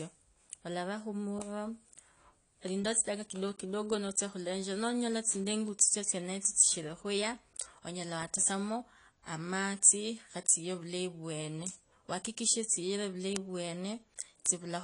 olara khumuluro olinde tsidaka kidogokidogo nutsa khulecheriria, nonyola tsindegu tsitsu tsenetso tsishiri okhya onyala watose mu amatsi khatsiye ovulayi vwene, wakikishe tsiyere vulayi vwene tsivulakho